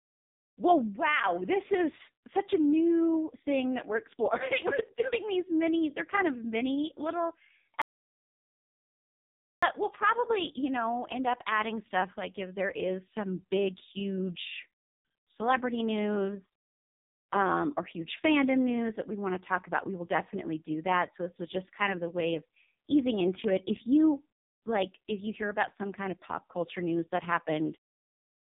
Well, wow, this is such a new thing that we're exploring with doing these mini, they're kind of mini little but we'll probably, you know, end up adding stuff like if there is some big, huge celebrity news um, or huge fandom news that we want to talk about, we will definitely do that. So this was just kind of the way of easing into it. If you like, if you hear about some kind of pop culture news that happened,